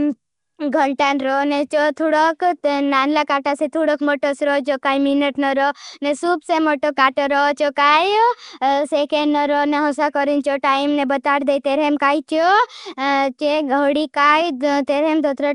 घंटान रो, न चो थुड़क, नानला काटा से थुड़क मटोस रो, चो काई मिनटनो रो। न सुबस मटो काटो रो, चो काई सेकेनन रो। न होसा करें, चो टाइम न बतार दे। तेरें हैं काई चो, चो घड़ी काई। तेरें हैं दोतर